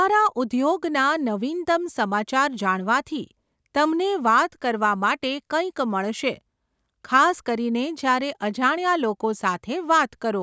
તમારા ઉદ્યોગના નવીનતમ સમાચાર જાણવાથી તમને વાત કરવા માટે કંઈક મળશે, ખાસ કરીને જ્યારે અજાણ્યા લોકો સાથે વાત કરો.